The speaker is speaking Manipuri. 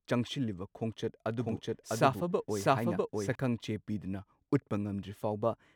ꯆꯪꯁꯤꯜꯂꯤꯕ ꯈꯣꯡꯆꯠ ꯑꯗꯨꯕꯨ ꯁꯥꯐꯕ ꯑꯣꯏ ꯍꯥꯏꯅ ꯁꯛꯈꯪꯆꯦ ꯄꯤꯗꯨꯅ ꯎꯠꯄ ꯉꯝꯗ꯭ꯔꯤꯐꯥꯎꯕ